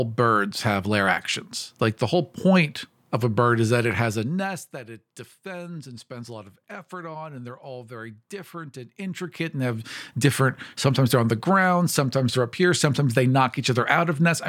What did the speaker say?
birds have lair actions? Like the whole point of a bird is that it has a nest that it defends and spends a lot of effort on, and they're all very different and intricate and have different. Sometimes they're on the ground, sometimes they're up here, sometimes they knock each other out of nests. I